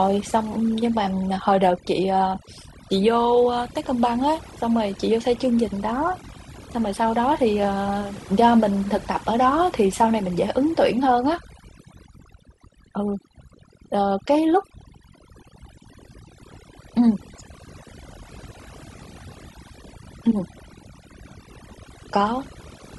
rồi, xong nhưng mà hồi đợt chị ờ, chị vô ờ, Techcombank á, xong rồi chị vô xây chương trình đó xong rồi sau đó thì ờ, do mình thực tập ở đó thì sau này mình dễ ứng tuyển hơn á ừ Ờ, cái lúc ừ, ừ, có